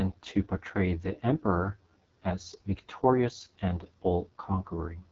meant to portray the Emperor as victorious and all-conquering.